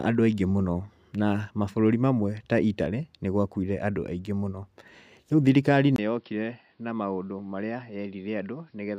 andũ aingĩ mũno, na mabũrũri mangĩ ta Italy nĩ gwakuire andũ aingĩ mũno, rĩũ thirikari nĩyokire na maũndũ marĩa yerire andũ nĩgetha